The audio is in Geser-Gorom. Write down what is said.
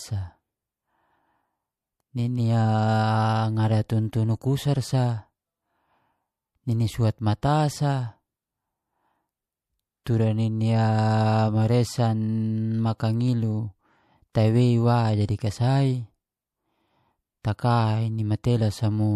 sa, ni ngara tuntuna kusal sa, nini suat mata sa, tura nini maresan, makangilu, tawei wa jadi kasai taka ni matelas amo.